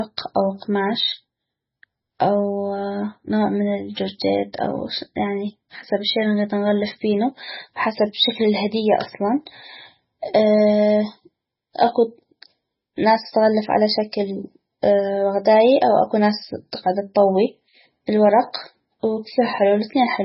ورق او قماش او نوع من الجرجيت او يعني حسب الشي الي نغيد نغلف بينو وحسب الشكل الهدية اصلاً اكو ناس تغلف على شكل وغداي واكو ناس تقعد تطوي الورق و كثيغ حلو الاثنين